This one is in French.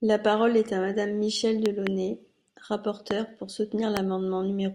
La parole est à Madame Michèle Delaunay, rapporteure, pour soutenir l’amendement numéro